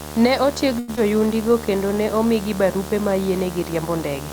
Ne otieg joyundigo kendo ne omigi barupe ma yienegi riembo ndege.